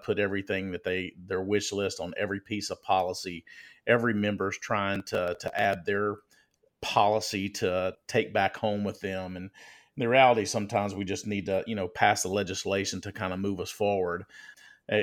put everything that they their wish list on every piece of policy. Every member's trying to to add their policy to take back home with them and the reality sometimes we just need to you know pass the legislation to kind of move us forward uh,